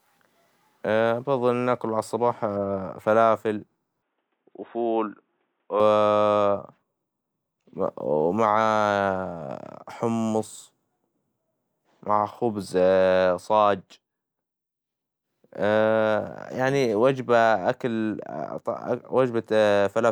أفظل إني آكل على الصباح فلافل، وفول، ومع حمص، مع خبز صاج، يعني وجبة فلافل